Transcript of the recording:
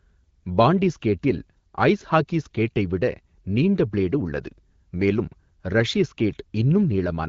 பாண்டி ஸ்கேட்டில் ice hockey ஸ்கேட்டை விட நீண்ட பிளேடு உள்ளது, மேலும் ரஷ்ய ஸ்கேட் இன்னும் நீளமானது.